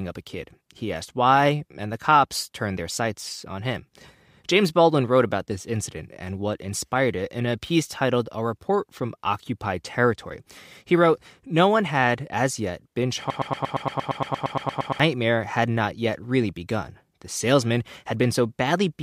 up a kid. He asked why, and the cops turned their sights on him. James Baldwin wrote about this incident and what inspired it in a piece titled A Report from Occupied Territory. He wrote, No one had, as yet, been charged nightmare had not yet really begun. The salesman had been so badly